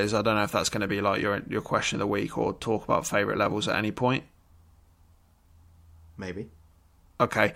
is. I don't know if that's going to be like your your question of the week or talk about favorite levels at any point. Maybe okay,